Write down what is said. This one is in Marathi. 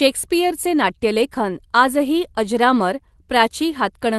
शेक्सपिअरचे नाट्यलेखन आजही अजरामर प्राची